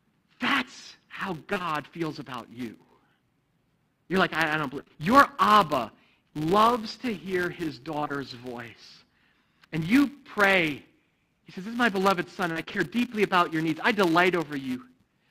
that's how God feels about you. You're like, I, I don't believe. Your Abba loves to hear his daughter's voice and you pray, he says, This is my beloved son, and I care deeply about your needs. I delight over you.